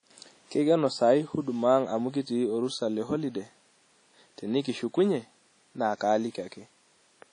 keikeno sahi huduma ang amu kitii orusa le holiday, tenikishukunye naa kaaliki ake